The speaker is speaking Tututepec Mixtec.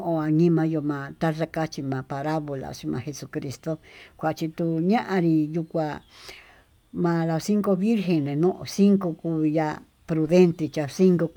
anima yo'ó ma'a tenré kachima'a parabola xuu ma'á jesucristo kuchí tuu ñanrí kuá ma'a las cinco virgen nenuu ho cinco kui ya'á venchí ta'a cinco